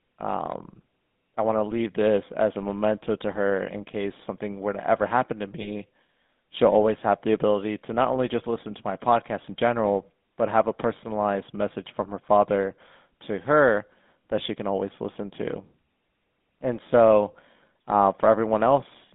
um, I want to leave this as a memento to her in case something were to ever happen to me. She'll always have the ability to not only just listen to my podcast in general, but have a personalized message from her father to her that she can always listen to. And so, uh, for everyone else,